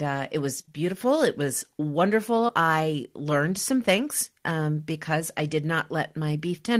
uh, it was beautiful. It was wonderful. I learned some things um, because I did not let my beef